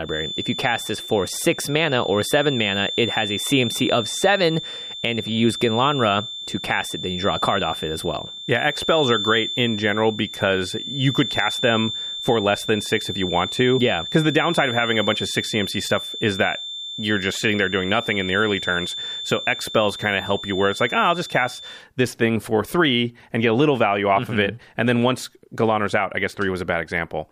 library. If you cast this for six mana or seven mana, it has a CMC of seven, and if you use Gilanra to cast it, then you draw a card off it as well. Yeah, X spells are great in general because you could cast them for less than six if you want to. Yeah. Because the downside of having a bunch of six CMC stuff is that you're just sitting there doing nothing in the early turns. So X spells kind of help you where it's like, oh, I'll just cast this thing for three and get a little value off mm-hmm. of it. Mm-hmm. And then once Galaner's out, I guess three was a bad example.